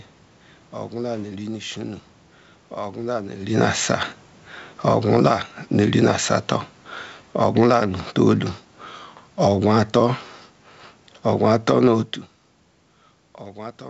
ogun laru nu iri nu ishinu ogun laru nu iri nu asa ogun laru nu iri nu asatol ogun laru nu iri nu tatu ogun atol ogun atol nu otu ogun atol